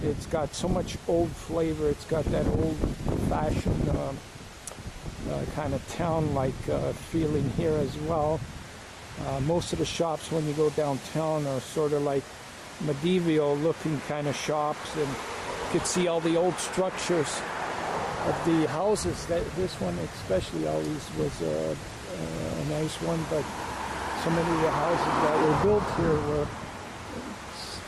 it's got so much old flavor. It's got that old-fashioned uh, um, uh, kind of town-like uh, feeling here as well. Uh, most of the shops when you go downtown are sort of like medieval-looking kind of shops, and you can see all the old structures of the houses. That this one especially always was uh, a nice one, but so many of the houses that were built here were